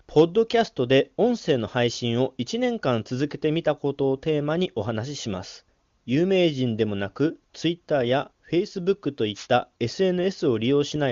ポッドキャストで音声の配信を1年間続けてみたことをテーマにお話しします。有名人でもなく、Twitter や Facebook といった SNS を利用しな